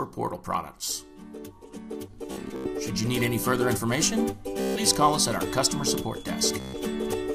or portal products. Should you need any further information, please call us at our customer support desk.